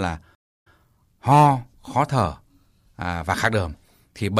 là ho, khó thở à, và khạc đờm thì